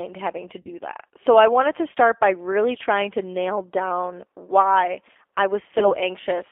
having to do that. So I wanted to start by really trying to nail down why I was so anxious